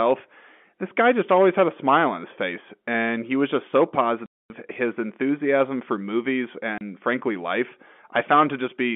this guy just always had a smile on his face and he was just so positive. His enthusiasm for movies and frankly life, I found to just be